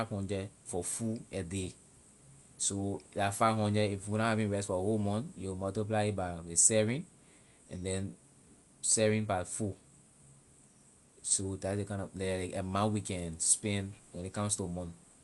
hundred for food a day so la five hundred if we na having rice for ley whole month you will multiply it by ley seven and then seven by four so that ley kind na like ley amount we can spend when it come to money